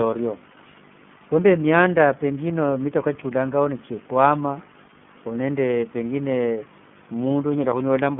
oryo. Khuri nde mianda pengine mitoka chiulangayo nechikwama, khuri nende mundu pengine onyala khunyola